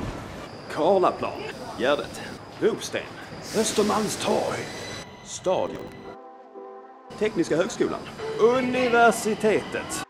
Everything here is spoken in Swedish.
Karlaplan, Gärdet, Ropsten, Östermalmstorg, Stadion, Tekniska högskolan, Universitetet,